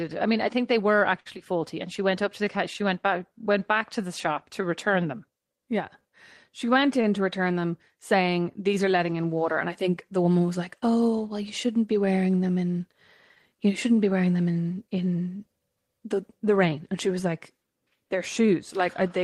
I mean, I think they were actually faulty, and she went up to the cat. She went back went back to the shop to return them. Yeah, she went in to return them, saying these are letting in water. And I think the woman was like, "Oh, well, you shouldn't be wearing them in, you shouldn't be wearing them in in the the rain." And she was like, "They're shoes. Like uh, they